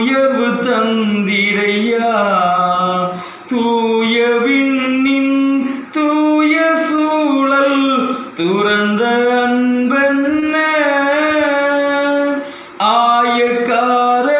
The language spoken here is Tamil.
உயர்வு தந்திரையா தூய விண்ணின் தூய சூழல் துறந்த அன்பே